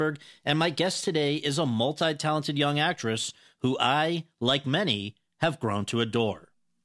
and my guest today is a multi talented young actress who I, like many, have grown to adore.